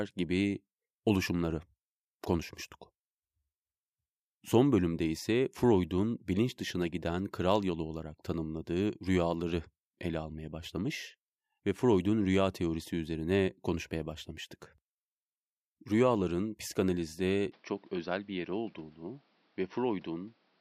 gibi oluşumları konuşmuştuk. Son bölümde ise Freud'un bilinç dışına giden kral yolu olarak tanımladığı rüyaları ele almaya başlamış ve Freud'un rüya teorisi üzerine konuşmaya başlamıştık rüyaların psikanalizde çok özel bir yeri olduğunu ve Freud'un